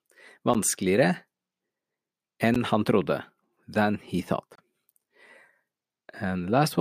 Vanskeligere enn han trodde. Than he thought. And last